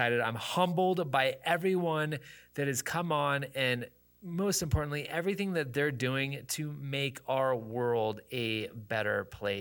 excited. I'm humbled by everyone that has come on and most importantly, everything that they're doing to make our world a better place.